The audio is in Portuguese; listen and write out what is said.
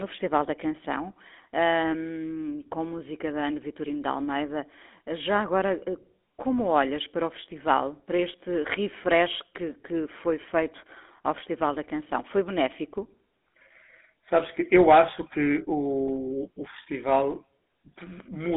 no Festival da Canção, um, com música da Ana Vitorino de Almeida. Já agora, eh, como olhas para o festival, para este refresh que, que foi feito ao Festival da Canção? Foi benéfico? Sabes que eu acho que o, o festival